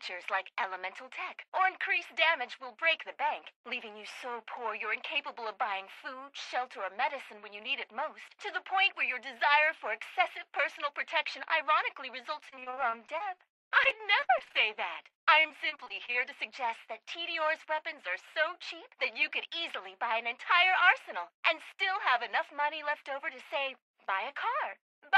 features like elemental tech or increased damage will break the bank, leaving you so poor you're incapable of buying food, shelter, or medicine when you need it most, to the point where your desire for excessive personal protection ironically results in your own death. I'd never say that. I'm simply here to suggest that Tediore's weapons are so cheap that you could easily buy an entire arsenal and still have enough money left over to say, buy a car,